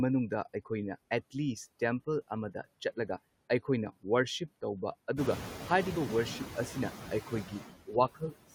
ꯃꯅꯨꯡꯗ ꯑꯩꯈꯣꯏꯅ at least temple ꯑꯃꯗ ꯆꯠꯂꯒ ꯑꯩꯈꯣꯏꯅ ꯋꯥꯔꯁꯤꯞ ꯇꯧꯕ ꯑꯗꯨꯒ ꯍꯥꯏꯔꯤꯕ ꯋꯥꯔꯁꯤꯞ ꯑꯁꯤꯅ ꯑꯩꯈꯣꯏꯒꯤ ꯋꯥꯈꯜ